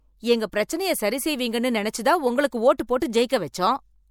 எங்க பிரச்சனையை சரி செய்வீங்கன்னு நினைச்சு தான் உங்களுக்கு ஓட்டு போட்டு ஜெயிக்க வெச்சோம்